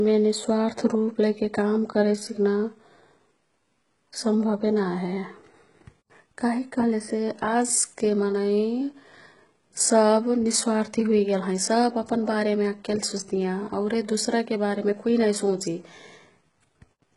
निस्वार्थ रुपलैके काम करे सिक्ना संभवबे ना हे। कहिक कह्लेसे आजके मनै सब स्वार्थी हुइगेल हैं। ओईने अपन बरेमे अक्केल सुच्तियाँ। औरेक बारेमे चौहं जा हुइजबे कुईफे नाई सुच्ता।